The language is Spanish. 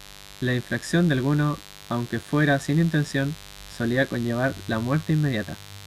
La infracción de alguno, aunque fuera sin intención, solía conllevar la muerte inmediata.